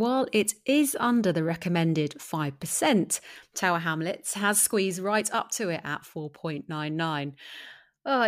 while it is under the recommended 5%, Tower Hamlets has squeezed right up to it at 4.99. Oh,